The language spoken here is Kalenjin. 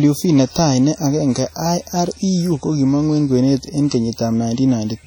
netai ne agenge'Ireu ' kokimongu en kwenet en kenyitab